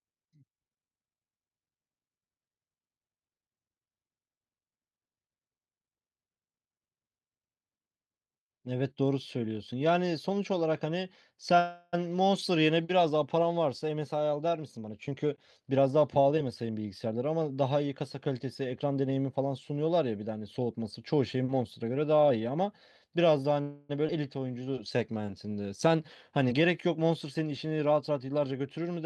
Evet doğru söylüyorsun. Yani sonuç olarak hani sen Monster yerine biraz daha param varsa MSI al der misin bana? Çünkü biraz daha pahalı MSI'nin bilgisayarları ama daha iyi kasa kalitesi, ekran deneyimi falan sunuyorlar ya bir de hani soğutması çoğu şey Monster'a göre daha iyi ama biraz daha hani böyle elit oyuncu segmentinde. Sen hani gerek yok Monster senin işini rahat rahat yıllarca götürür mü